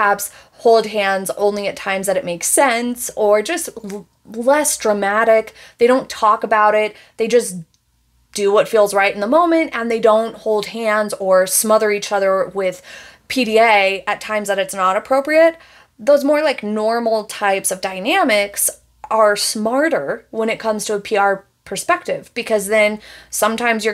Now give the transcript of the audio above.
perhaps hold hands only at times that it makes sense or just less dramatic they don't talk about it they just do what feels right in the moment and they don't hold hands or smother each other with PDA at times that it's not appropriate, those more like normal types of dynamics are smarter when it comes to a PR perspective because then sometimes you're